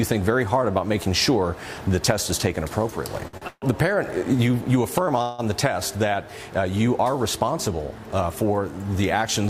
you think very hard about making sure the test is taken appropriately. The parent, you, you affirm on the test that uh, you are responsible uh, for the actions